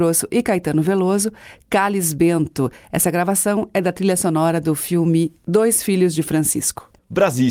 Grosso e Caetano Veloso, Cales Bento. Essa gravação é da trilha sonora do filme Dois Filhos de Francisco. Brasis